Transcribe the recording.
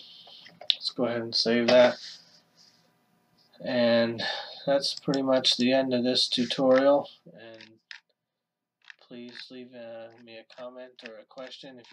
let's go ahead and save that. And that's pretty much the end of this tutorial. And please leave uh, me a comment or a question if